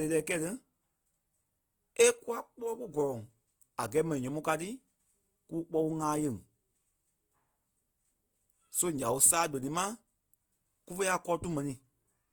lɛ́ɛ kɛ̂i tí, é kwa kpɔ́ɔi kú gɔ̀lɔŋ a gɛ́ɛ mɛni nyɔ́mɔɔ ká tî, kúu kpɔ́ɔi kú ŋa yèŋ. Só ǹya ɓé sâa loníi ma kú kɔ́ tuŋ mɛnii.